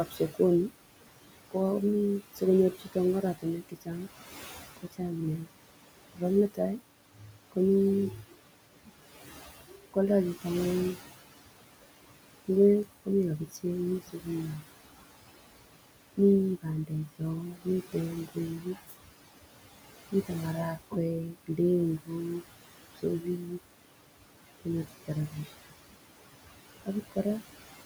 sokoni komii sikonyor chito en oratumwek chechang kochang nia korong netai komiii kwoldo chito ngoi ingwek komii kabachek mii sukuma mii pandek yon miten ngwek, miten marakwek ndenguk psogik konyor chito rabishek. Akot Koraa